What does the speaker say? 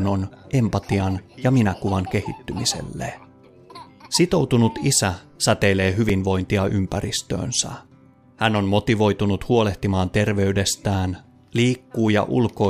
empatian ja minäkuvan kehittymiselle. Sitoutunut isä säteilee hyvinvointia ympäristöönsä. Hän on motivoitunut huolehtimaan terveydestään, liikkuu ja ulkoilee